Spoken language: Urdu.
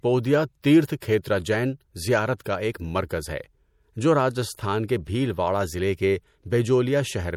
تپودیا تیرتھ کھیترا جین زیارت کا ایک مرکز ہے جو راجستھان کے بھیلواڑہ ضلع کے بیجولیا شہر